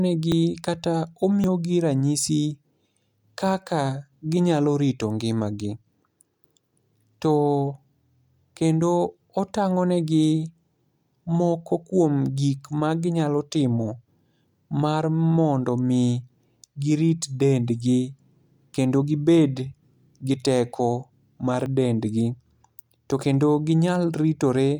negi kata omiyogi ranyisi kaka ginyalo rito ngimagi, to kendo otang'o negi moko kuom gik maginyalo timo mar mondo omi girit dendgi kendo gibed gi teko mar dendgi, to kendo ginyal ritore